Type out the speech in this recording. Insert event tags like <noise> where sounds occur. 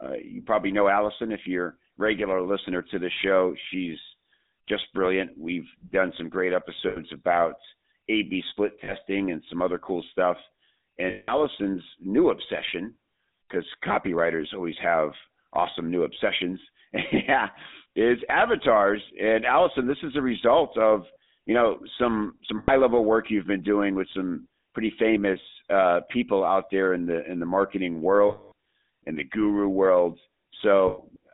Uh, you probably know Allison if you're regular listener to the show. She's just brilliant. We've done some great episodes about A B split testing and some other cool stuff. And Allison's new obsession, because copywriters always have awesome new obsessions, <laughs> yeah, is avatars. And Allison, this is a result of you know some some high level work you've been doing with some pretty famous uh, people out there in the in the marketing world, in the guru world so